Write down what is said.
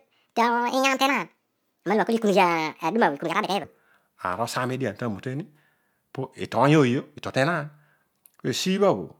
suanaan adien tenaan. tikum ughi aduma bho. aar osaam edian tamute ni. ito ony õoyii ito tenaan. Esiibha bho